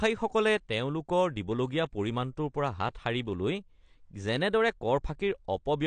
ব্যৱসায়ীসকলে তেওঁলোকৰ দিবলগীয়া পৰিমাণটোৰ পৰা হাত সাৰিবলৈ যেনেদৰে কৰ ফাঁকিৰ